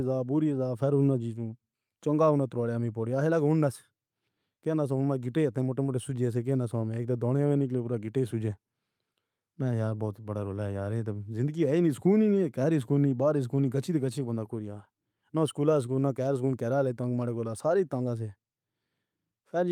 جاب بُری۔ جاب پھیر اُن جیتو چنگا۔ اُن تروڑیوں میں۔ پوری اصلیہ گھومنے کے لیے گٹے اتنے موٹے موٹے سُوجے سے گرنے کو گٹے سُوجے۔ میں یار بہت بڑا رول ہے یار۔ یے تو زندگی ہے نہیں۔ سکول نہیں کہہ رہی سکول نہیں۔ باہر سکول نہیں۔ کچی تو کچی بندہ ہے۔ نہ سکول سکول کا سکول کر لے تمہارے کول ساری تنگ سے فرزی